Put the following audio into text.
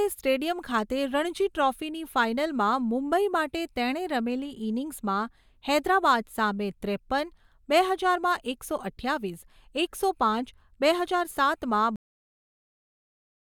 stadium ખાતે રણજી ટ્રોફીની ફાઇનલમાં મુંબઈ માટે તેણે રમેલી ઇનિંગ્સમાં હૈદરાબાદ સામે ત્રેપન, બે હજારમાં એકસો અઠ્ઠાવીસ, એકસો પાંચ, બે હજાર સાતમાં તેત્તાળીસ